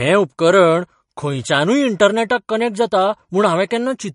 हें उपकरण खंयच्यानूय इंटरनॅटाक कनॅक्ट जाता म्हूण हांवें केन्ना